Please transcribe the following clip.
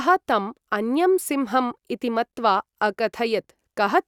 तं अन्यं सिंहंइति मत्वा अकथयत् कः